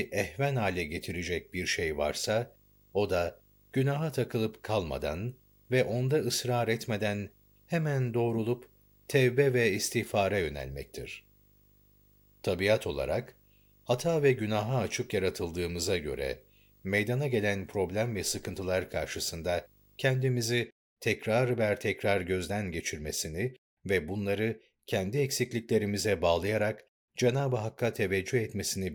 ehven hale getirecek bir şey varsa, o da günaha takılıp kalmadan ve onda ısrar etmeden hemen doğrulup tevbe ve istiğfara yönelmektir. Tabiat olarak, hata ve günaha açık yaratıldığımıza göre, meydana gelen problem ve sıkıntılar karşısında kendimizi tekrar ver tekrar gözden geçirmesini ve bunları kendi eksikliklerimize bağlayarak Cenab-ı Hakk'a teveccüh etmesini